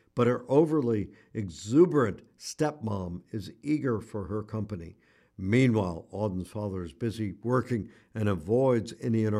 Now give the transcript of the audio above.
But her overly exuberant stepmom is eager for her company. Meanwhile, Auden's father is busy working and avoids any